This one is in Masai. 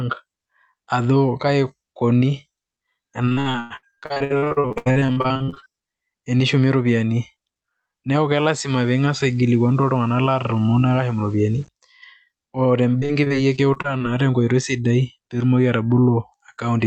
ajo kai ikuni enaa kaa retoto eeta embank enishumie ropiani. Neeku ke lazima piing'as aikilikuanu toltung'anak latomoo naa atushum ropiani o te mbenki peyie kiutaa naa tenkoitoi sidai piitumoki atobolo akaunt